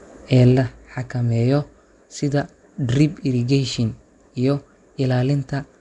ee la xakameeyo sida drip irrigation, iyo ilaalinta